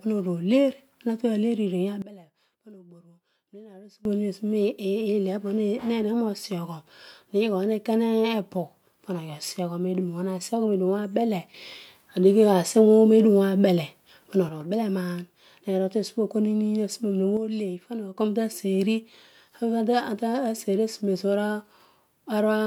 uruole ana tuale abele pana oboro ana swoghon edumobho abehe asimo nedum obho abelu pat oru obelenaan ana ghod kua oma taseri laseri aso nepobho ana